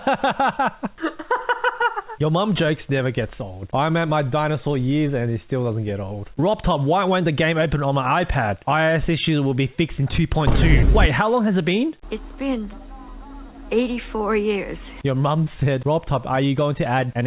Your mum jokes never gets old. I'm at my dinosaur years and it still doesn't get old. RobTop, why won't the game open on my iPad? iOS issues will be fixed in 2.2. Wait, how long has it been? It's been 84 years. Your mum said, Rob Top, are you going to add an